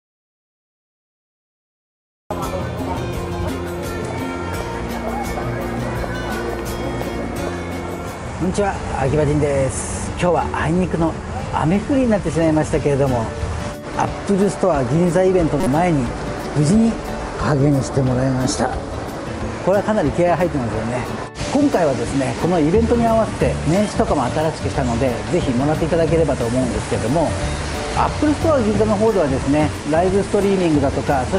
んにちは秋葉仁です今日はあいにくの雨降りになってしまいましたけれどもアップルストア銀座イベントの前に無事に励にしてもらいましたこれはかなり気合入ってますよね今回はですねこのイベントに合わせて名刺とかも新しくしたので是非もらっていただければと思うんですけどもアップルストア銀座の方ではですねライブストリーミングだとかそ